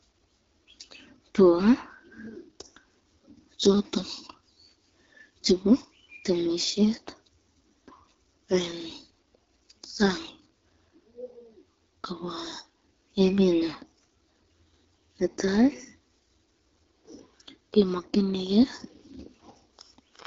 tuka choton chebo temisyet eng sang kobwa emenyon , netai kemakyinike